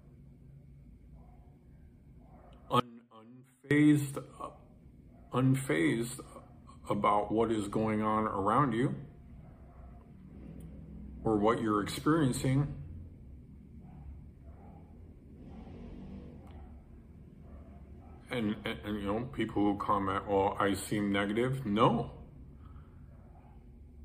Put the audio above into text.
Un, unfazed, uh, unfazed uh, about what is going on around you or what you're experiencing. And, and, and, you know, people who comment, well, I seem negative. No.